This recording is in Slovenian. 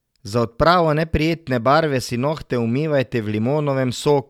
Za odpravo neprijetne barve si nohte umivajte v limonovem soku.